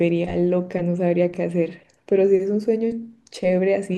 volvería loca, no sabría qué hacer. Pero si es un sueño chévere, así